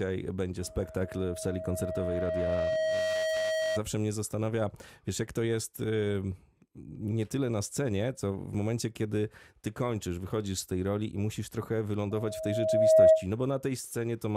dzisiaj będzie spektakl w sali koncertowej Radia Wrocław. Zawsze mnie zastanawia, wiesz, jak to jest y, nie tyle na scenie, co w momencie, kiedy ty kończysz, wychodzisz z tej roli i musisz trochę wylądować w tej rzeczywistości. No bo na tej scenie to